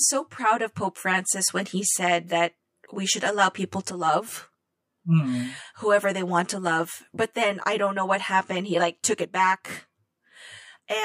so proud of Pope Francis when he said that we should allow people to love mm. whoever they want to love. But then I don't know what happened. He like took it back.